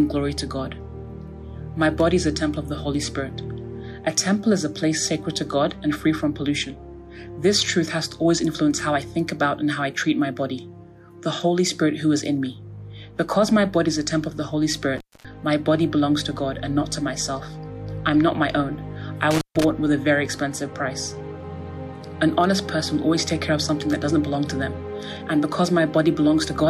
glory to God. My body is a temple of the Holy Spirit. A temple is a place sacred to God and free from pollution. This truth has to always influence how I think about and how I treat my body, the Holy Spirit who is in me. Because my body is a temple of the Holy Spirit, my body belongs to God and not to myself. I'm not my own. I bought with a very expensive price. An honest person will always take care of something that doesn't belong to them. And because my body belongs to God,